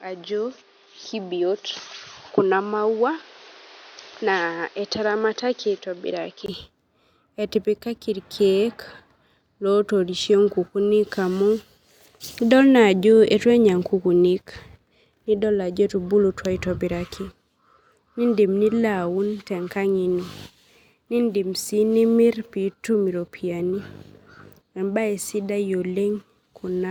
ajo kebiot kunamaua na etaramataki aitobiraki etipikaki irkiek otorishie nkukuniik amu idol naa ajo ituenya nkukunik nidol ajo etubulutua aitobiraki nindim nilo aun tenkang ino nindim nimir nitum iropiyani neaku embae sidai oleng kuna